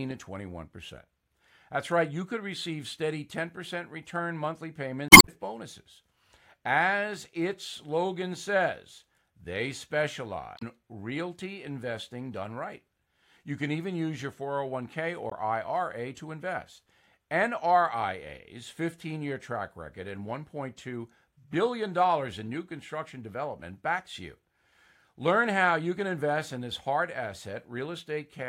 and 21%. That's right, you could receive steady 10% return monthly payments with bonuses. As its slogan says, they specialize in realty investing done right. You can even use your 401k or IRA to invest. NRIA's 15 year track record and $1.2 billion in new construction development backs you. Learn how you can invest in this hard asset real estate cash